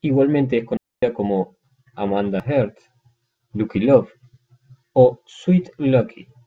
Igualmente es conocida como Amanda Heart, Lucky Love o Sweet Lucky.